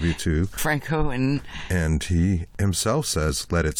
to Franco. And, and he himself says, Let It